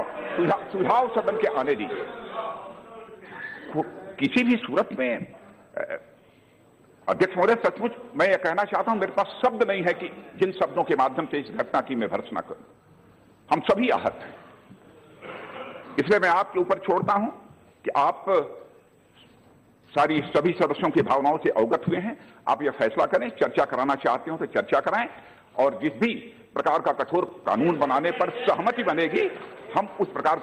सुझाव सदन के आने दीजिए किसी भी सूरत में अध्यक्ष महोदय सचमुच मैं यह कहना चाहता हूं मेरे पास शब्द नहीं है कि जिन शब्दों के माध्यम से इस घटना की मैं भर्सना करूं हम सभी आहत हैं इसलिए मैं आपके ऊपर छोड़ता हूं कि आप सारी सभी सदस्यों की भावनाओं से अवगत हुए हैं आप यह फैसला करें चर्चा कराना चाहते हो तो चर्चा कराएं और जिस भी प्रकार का कठोर कानून बनाने पर सहमति बनेगी हम उस प्रकार